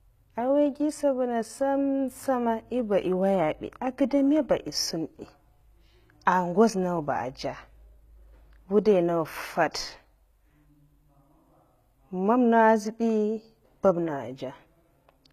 man nga gi ntsaeval ntsem ntsema nyiba eh nwoya bi eh geda muba eh sunnbi? N ngwoza nenga ba dzey wudai nenga nfad mam nenga azbay babnenga aza